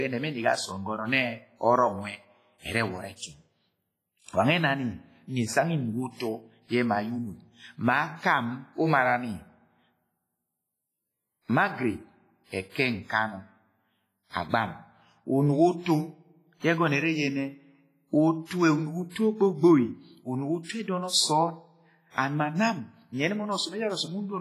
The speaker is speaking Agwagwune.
ntẹ ga sọọd ngọnọ nnẹ, yẹnẹ ọrọk nwẹ ẹrẹ ẹwọrọ ẹtu. Wangẹ ẹna ni nni nsang yẹ nugo utu yẹ ma aye unuk Ma akam wẹ umara ni. margarer Ẹkẹ Nkanu Agbam. unogo utu yẹ ẹgọnọ ẹrẹ yẹnẹ, utu ẹ, unogo utu ognogboi. Utu edọnọ sọọd, and ma nam nyene mọ nnẹ Ọsọm ẹjara ọsọm wẹ udọnọ